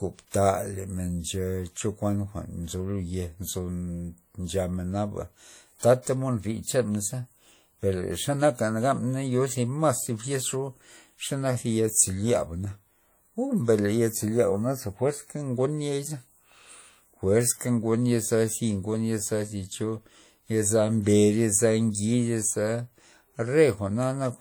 kob ta le men ncho kuan jea'n nzo yej nzo nchamen naba tata mod nrid chanmen per le xe nak gabmen na yo zi mas thi xenak thi ya zelyaba uu per le ya zelya jwa'na fuerska ngon ya iza fuerz ka ngon yo za thi ngon yoza cho yeza mber yeza ngid yeza re jwa'na nak